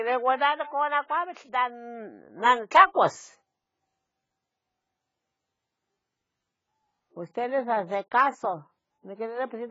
cuidado cana pouitl, ¿nah nitlacuas?. "Usted les hace caso." Niquilvia: de por sí,